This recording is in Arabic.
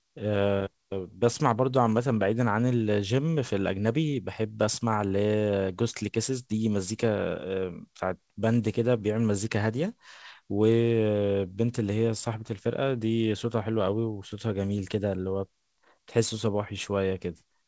أه، بسمع برضو عامة بعيدا عن الجيم في الأجنبي بحب أسمع لجوستلي كيسز دي مزيكا أه، بتاعت بند كده بيعمل مزيكا هادية والبنت اللي هي صاحبة الفرقة دي صوتها حلو أوي وصوتها جميل كده اللي هو تحسه صباحي شوية كده